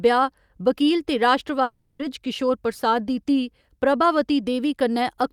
ब्याह्‌‌ वकील ते राश्ट्रवादी बृज किशोर प्रसाद दी धीऽ, प्रभावती देवी कन्नै